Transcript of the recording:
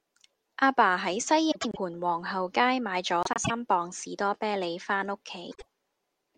亞爸喺西營盤皇后街買左三磅士多啤梨返屋企